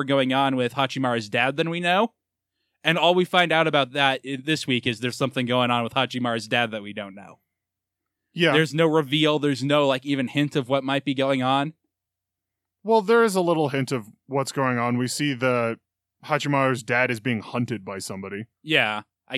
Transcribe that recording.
going on with Hachimaru's dad than we know. And all we find out about that this week is there's something going on with Hachimaru's dad that we don't know. Yeah. There's no reveal, there's no like even hint of what might be going on. Well, there is a little hint of what's going on. We see the Hachimaru's dad is being hunted by somebody. Yeah. I